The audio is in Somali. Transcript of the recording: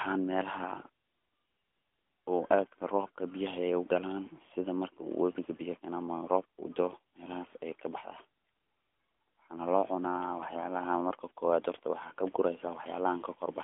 baxaan meelaha ay adagtahay biyaha iyo roobka u galaan, sida marka wabiga biyo uu galo ama roobka uu da’o — meelahaas ayey ka baxdaa ama la cuno. Horta marka kowaad maxaa ka gureysa? Waxyaalahan ka kor